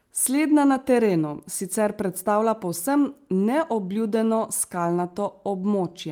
Slednja na terenu sicer predstavlja povsem neobljudeno skalnato območje.